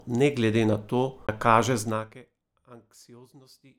ne glede na to, da kaže znake anksioznosti